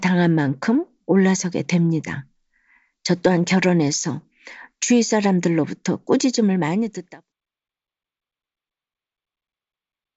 당한 만큼 올라서게 됩니다. 저 또한 결혼해서 주위 사람들로부터 꾸짖음을 많이 듣다 보니 그때마다 말씀을 보게 되었어요.